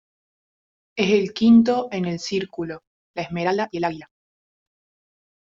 Es el quinto en el círculo, la esmeralda y el águila.